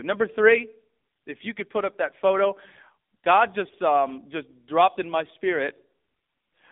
Number three, if you could put up that photo, God just um, just dropped in my spirit